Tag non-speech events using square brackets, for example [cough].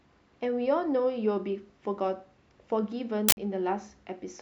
and we all know you'll be [unintelligible] forgiven in the last episode